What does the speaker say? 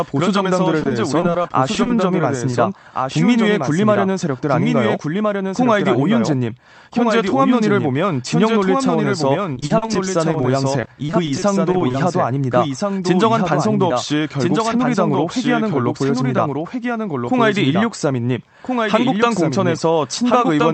그런 점에서 현재 우리나라 보수 정당들에 대해선 아쉬운 점이 많습니다. 국민 위에 군림하려는 세력들 아닌가요? 콩 아이디 오윤재님, 현재 통합 논의를 보면 진영 논리 차원에서 이합 집산의 모양새, 그 이상도 이하도 아닙니다. 진정한 반성도 없이 결국 새누리당으로 회귀하는 걸로 보여집니다. 콩 아이디 1632님, 한국당 공천에서 친박 의원